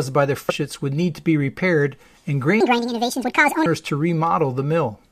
by the freshets would need to be repaired, and grain grinding innovations would cause owners to remodel the mill.